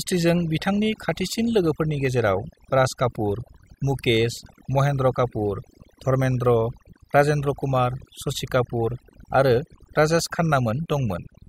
इंडास्ट्रीजों बिथांनि खाथिसिन लोगोफोरनि गेजेराव राज कापूर, मुकेश, महेन्द्र कापूर, धर्मेन्द्र, राजेन्द्र कुमार, शशि कापूर आरो राजेश खान्नामोन दंमोन।